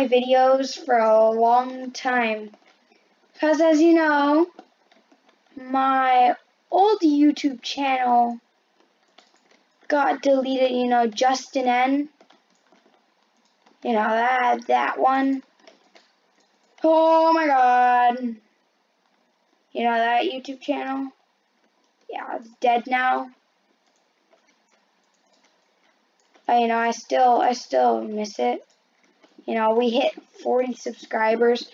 videos for a long time. Because as you know, my old YouTube channel got deleted, you know, Justin N. You know, that, that one. Oh my god. You know that YouTube channel? Yeah, it's dead now. But, you know, I still, I still miss it. You know, we hit 40 subscribers,